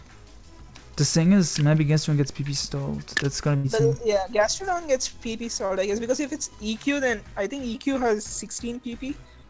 The thing is, maybe Gastrodon gets PP stalled. That's gonna be. But, yeah, Gastrodon gets PP stalled, I guess, because if it's EQ, then I think EQ has 16 PP.